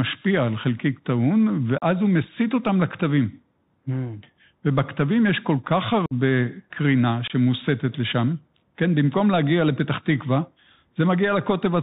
משפיע על חלקיק טעון, ואז הוא מסיט אותם לכתבים. Hmm. ובכתבים יש כל כך הרבה קרינה שמוסטת לשם, כן? במקום להגיע לפתח תקווה, זה מגיע לקוטב